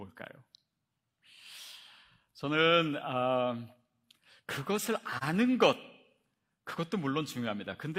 뭘까요? 저는 아, 그것을 아는 것 그것도 물론 중요합니다. 근데요,